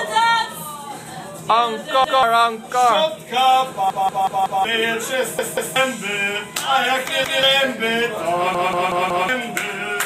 pasta, myje czysto zęby, a jak nie zęby, to myje zęby.